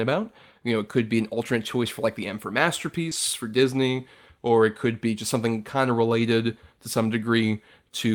about. You know, it could be an alternate choice for like the M for Masterpiece for Disney, or it could be just something kind of related to some degree to